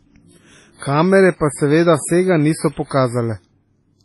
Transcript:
Kamere pa seveda vsega niso pokazale.